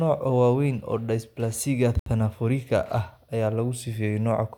nooc oo waaweyn oo dysplasiga thanatophorika ah ayaa lagu sifeeyay, nooca